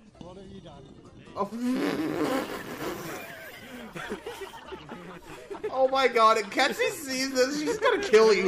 what have you done? Oh. Oh my god, If Ketchy sees this, she's gonna kill you